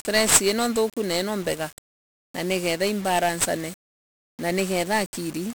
stress ino thuku na stress ino mbega niguo ibalancane na nikithe akiri